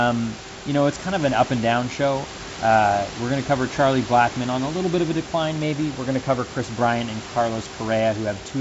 um, you know, it's kind of an up and down show. Uh, we're going to cover Charlie Blackmon on a little bit of a decline, maybe. We're going to cover Kris Bryant and Carlos Correa, who have two